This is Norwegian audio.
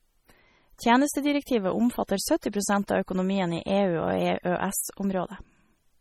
- Tjenestedirektivet omfatter 70 prosent av økonomien i EU og EØS-området.